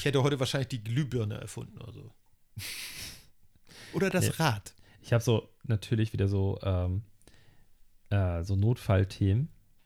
hätte heute wahrscheinlich die Glühbirne erfunden oder so. oder das nee. Rad. Ich habe so natürlich wieder so, ähm, äh, so Notfallthemen.